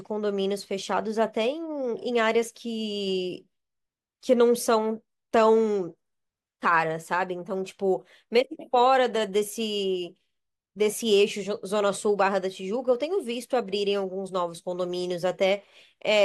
condomínios fechados até em, em áreas que, que não são tão caras, sabe? Então, tipo, mesmo fora da- desse desse eixo Jo- Zona Sul Barra da Tijuca, eu tenho visto abrirem alguns novos condomínios, até é,